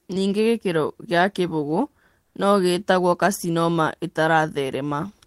Ningĩ gĩkĩro gĩa kĩbũgũ no gĩĩtagwo carcinoma ĩtaratheerema.